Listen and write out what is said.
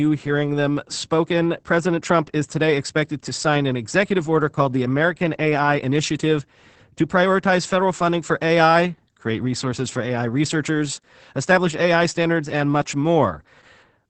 you hearing them spoken, President Trump is today expected to sign an executive order called the American AI Initiative to prioritize federal funding for AI, create resources for AI researchers, establish AI standards, and much more.